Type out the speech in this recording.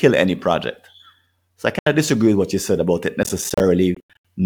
kill any project so i kind of disagree with what you said about it necessarily